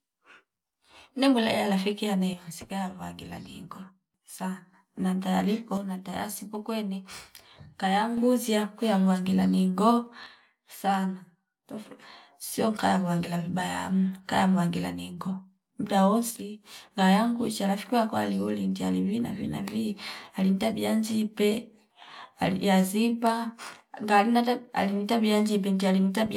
Ne mwele alafiki yane msiga vwangila ningo saa nantaya lipo natya sipo kweni kaya nguzia kuya ngwandila ningo sana tofu sio kava wangela vibaya kavwa ngela vibaya mhh ka vwangela ningo mdaa wosi ngaya mkucha rafiki wa kwali uli ntya limina vina vi ali tabia njipe ali ya zipa ndalina ta ali ni tabia njipe njia nli tabia